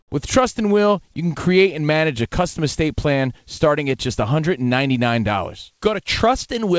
With Trust and Will, you can create and manage a custom estate plan starting at just $199. Go to trustandwill.com